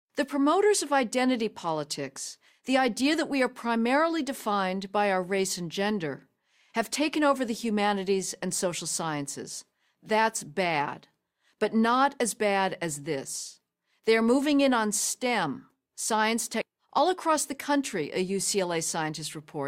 The promoters of identity politics, the idea that we are primarily defined by our race and gender, have taken over the humanities and social sciences. That's bad, but not as bad as this. They are moving in on STEM science, All across the country, a UCLA scientist reports,